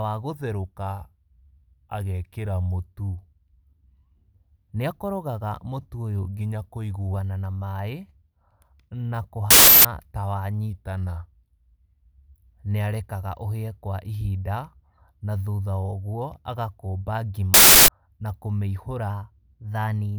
wa gũtherũka agekĩra mũtu, nĩ akorogaga mũtu ũyũ nginya kũiguwana na maaĩ, na kũhana ta wanyitana, nĩ arekaga ũhĩe kwa ihinda, na thutha wa ũguo agakũmba ngima, na kũmĩhũra thani-inĩ